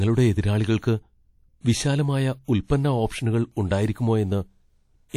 ഞങ്ങളുടെ എതിരാളികൾക്ക് വിശാലമായ ഉൽപ്പന്ന ഓപ്ഷനുകൾ ഉണ്ടായിരിക്കുമോയെന്ന്